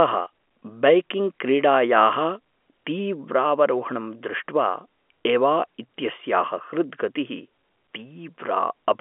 बैकिङ्ग्क्रीडायां तीव्रावरोहणं दृष्ट्वा एवा इत्यस्याः हृद्गतिः तीव्रा